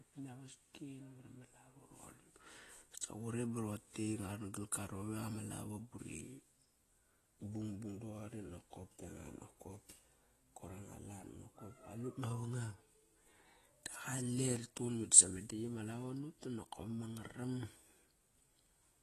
pa ngia vaski navar ama lavo roqori. Basa qure rotei va qara kal kua rovek ama lavo buri nung doqori nokop. Kianga nokop. Koir anga lat nokop Qalut mavangam. Da qale, rituqun i medasa ma lavo nut danokop ma maram